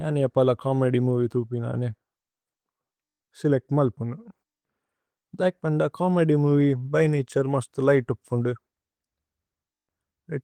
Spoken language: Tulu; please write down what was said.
യാനി അപ്പല ചോമേദ്യ് മോവിഏ ഥുപി നാനേ സേലേച്ത് മല്പുനു ധൈക്പന്ദ ചോമേദ്യ് മോവിഏ ബ്യ് നതുരേ മസ്ത് ലിഘ്ത് ഉപ്പുന്ദു ഏതു